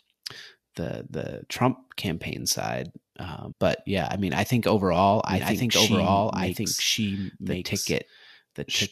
the the Trump campaign side. Um, but yeah, I mean, I think overall, I think she makes the ticket